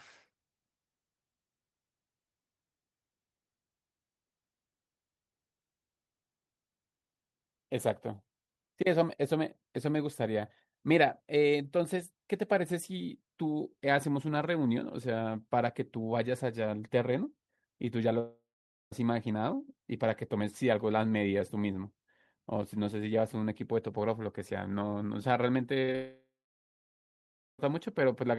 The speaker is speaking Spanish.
Exacto. Sí, eso, me- eso me, eso me gustaría. Mira, eh, entonces, ¿qué te parece si tú eh, hacemos una reunión? O sea, para que tú vayas allá al terreno y tú ya lo más imaginado y para que tomes, si algo, las medidas tú mismo. O si no sé si llevas un equipo de topógrafo, lo que sea. No, no, o sea, realmente importa mucho, pero pues la